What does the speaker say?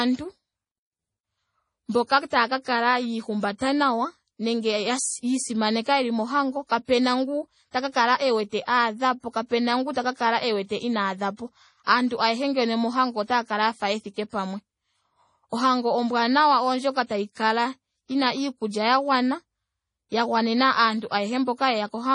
aantu mboka taaka kala yiihumbata nawa nenge ya si- yiisimaneka yeli mohango. kapena ngu ta kala e wete aadhapo. kapena ngoka taka kala e wete inaa adhapo. Aantu ngeno ayehe mohango otaya kala ya fa thike pamwe. Ohango ombwaanawa oondjoka tayi kala yina iikulya ya gwana. ya gwanena aantu ayehe mboka yeya kohango.